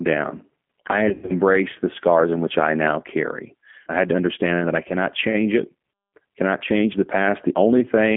down? I had to embrace the scars in which I now carry. I had to understand that I cannot change it. Cannot change the past. The only thing